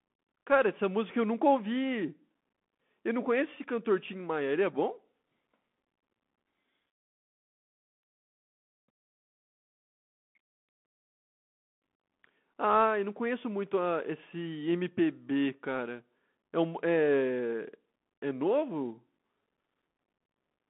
Cara, essa música eu nunca ouvi. Eu não conheço esse cantor Tim Maia, ele é bom? Ah, eu não conheço muito a- esse MPB, cara. É, um, é, é novo?